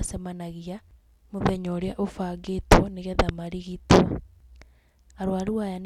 macemanagia mũthenya ũrĩa ũbangĩtwo nĩ getha marigitwo. Arũaru aya nĩ